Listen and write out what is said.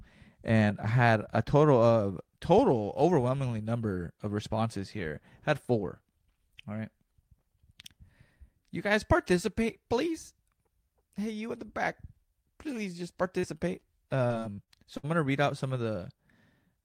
and I had a total of total overwhelmingly number of responses here. I had four. All right, you guys participate, please. Hey, you in the back, please just participate. Um, so I'm gonna read out some of the